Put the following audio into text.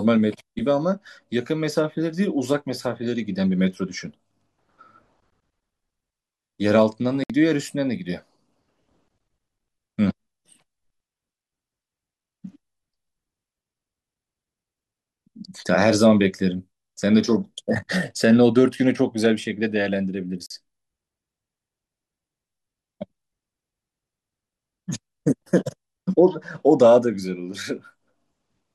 normal metro gibi ama yakın mesafeleri değil uzak mesafeleri giden bir metro düşün. Yer altından da gidiyor yer üstünden de gidiyor. Hı. Ya Her zaman beklerim. Sen de çok, seninle o dört günü çok güzel bir şekilde değerlendirebiliriz. O, o daha da güzel olur.